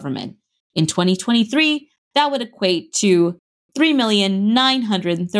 government. In 2023, that would equate to